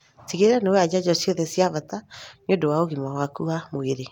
Tigĩrĩra nĩwoya njanjo ciothe cia bata nĩũndũ wa ũgima waku wa mwĩrĩ